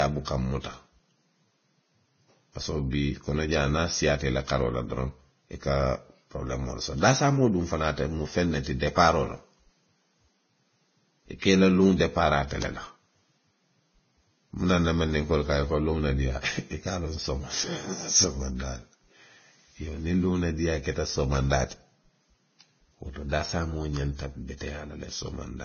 buka nmuta. Parisiko wo bee, konojaa niŋ a siiyaata i la karoo la doroŋ, i ka porobuleemoo le soto. daasaamoo duŋ fanaŋ de, ate mu feŋ ne ti, kee baaroo loŋ. I ka i la luŋo depaari ate le la. Wo laŋ na manddinkoolu ka a fo luŋo la diiyaa i ka a loŋ somondaa le la. Iyoo niŋ luŋo la diiyaa leta somondaa ti, woto daasaamoo ňanta beteyaa la le somondaa